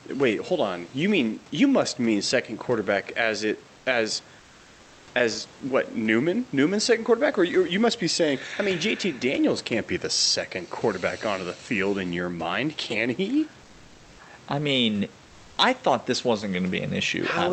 wait, hold on. You mean you must mean second quarterback as it as as what Newman Newman second quarterback, or you, you must be saying I mean JT Daniels can't be the second quarterback onto the field in your mind, can he? I mean, I thought this wasn't going to be an issue. How